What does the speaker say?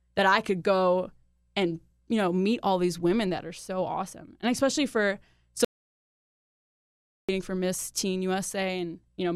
that I could go and, you know, meet all these women that are so awesome. And especially for so competing for Miss Teen USA and you know